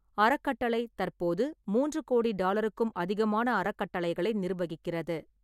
அறக்கட்டளை தற்போது மூன்று கோடி டாலருக்கும் அதிகமான அறக்கட்டளைகளை நிர்வகிக்கிறது.